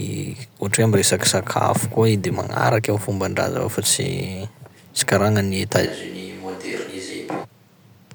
ohatry hoe am'resaky sakafo koa i de magnaraky ao fomban-draza fa tsy- tsy karaha gnan'ny Etats-Unis modernisé be.